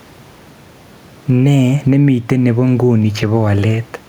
Nee nemiten nebo nguni chebo walet